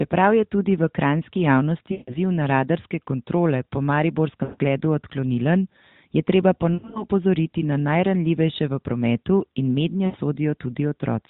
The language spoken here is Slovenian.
Čeprav je tudi v kranjski javnosti odziv na radarske kontrole po mariborskem zgledu odklonilen, je treba ponovno opozoriti na najranljivejše v prometu in mednje sodijo tudi otroci.